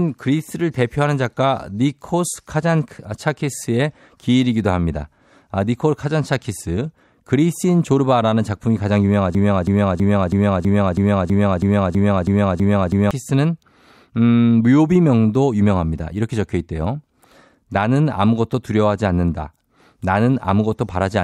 그리스를 대표하는 작가 니코스 카잔차키스의 아, 기일이기도 합니다. 아, 니콜 카잔차키스. 그리스인 조르바라는 작품이 가장 유명하지만 카잔차키스는 음, 묘비명도 유명합니다. 이렇게 적혀 있대요. 나는 아무것도 두려워하지 않는다. 나는 아무것도 바라지